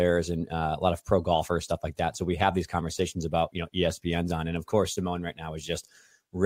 players and uh, a lot of pro golfers, stuff like that. So we have these conversations about, you know, ESPN's on. And of course, Simone right now is just